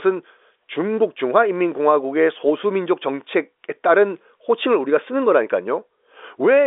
것은 중국 중화인민공화국의 소수민족 정책에 따른 호칭을 우리가 쓰는 거라니까요. 왜